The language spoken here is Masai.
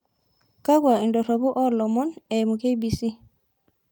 kwakwa indorropu olomon eimu k.b.c